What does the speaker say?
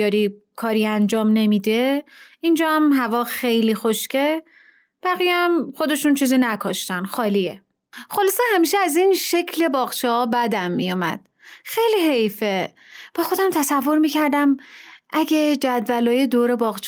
آبیاری کاری انجام نمیده اینجا هم هوا خیلی خشکه بقیه هم خودشون چیزی نکاشتن خالیه. خلاصه همیشه از این شکل باخشه ها بدم میومد خیلی حیفه با خودم تصور میکردم اگه جدولای دور باغچه